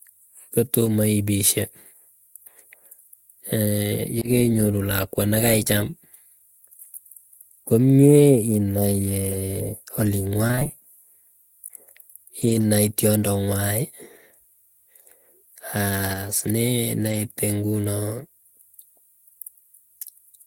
kotomoipisye, yekeinyoru lakwa nekaicham komie inai olingwai, inai tiondo ngwai, aas ninalte ngunoo.